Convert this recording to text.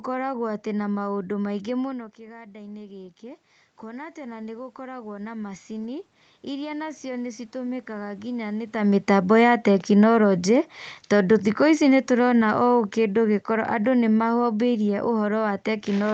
gũkoragwo atĩ na maũndũ maingĩ mũno kĩgandainĩ gĩkĩ, kuona atĩ na nĩgũkoragwo na macini, iria nacio nĩ citũmĩkaga nginya nĩta mĩtambo ya tekinoronjĩ, tondũ thikũ ici nĩtũrona o kĩndũ andũ nĩmahĩmbĩirie ũhoro wa tekinoronjĩ